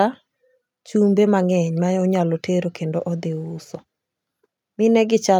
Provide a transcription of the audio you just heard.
chumbe mang'eny ma onyalo tero kendo odhi uso. Mine gi chalo